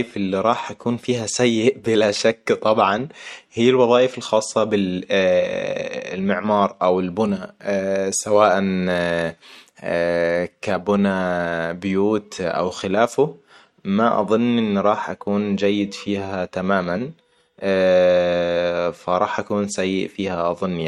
اللي راح أكون فيها سيء بلا شك طبعًا. هي الوظائف الخاصة المعمار او البناء سواءاً كبنا بيوت او خلافه. ما اظن ان راح أكون جيد فيها تماماً. فراح أكون سيء فيها أظن